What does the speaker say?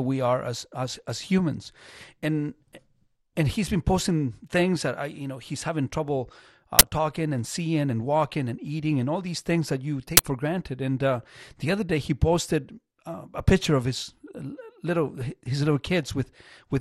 we are as, as, as humans and and he's been posting things that I, you know he's having trouble uh, talking and seeing and walking and eating and all these things that you take for granted and uh, the other day he posted uh, a picture of his little his little kids with with